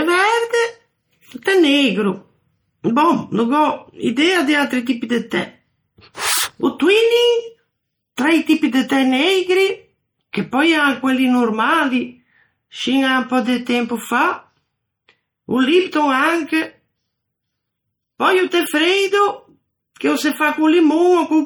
verde, té neigro. Bòm, no gh'ò idea de atri tipi de té. O twining, tra i tipi de té neigri, che pöi ean quelli nornali, scin à un pö de tempo fa. O lipton anche. Pöi o té freido, che o se fa co-o limon ò con